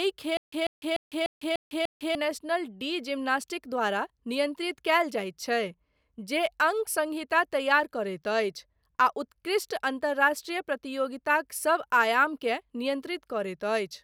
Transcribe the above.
खेलकेँ international de Gymnastique द्वारा नियन्त्रित कयल जाइत छै जे अङ्क संहिता तैयार करैत अछि आ उत्कृष्ट अन्तर्राष्ट्रीय प्रतियोगिताक सब आयामकेँ नियन्त्रित करैत अछि।